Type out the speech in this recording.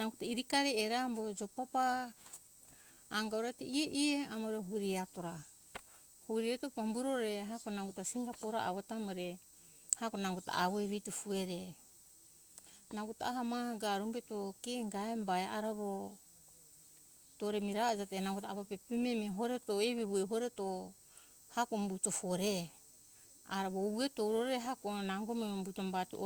nau tiri kari era avo umbujo ba angere ta ie amore atora pure eto pamburo re ehako nau ta singa fora avo ta amore ehako nango ta avoi degi fue ere nango ta aha maha ga arumbeto ke ingae umbae aravo tore mira uja nango ta aha pepemi emi ehko ue evi horeto hako umbuto fore ara vovu eto torore hako nango mi umbuto ra